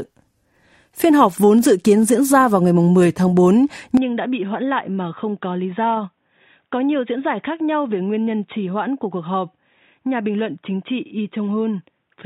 Phiên họp vốn dự kiến diễn ra vào ngày 10 tháng 4 nhưng đã bị hoãn lại mà không có lý do. Có nhiều diễn giải khác nhau về nguyên nhân trì hoãn của cuộc họp. Nhà bình luận chính trị Y Chong Hun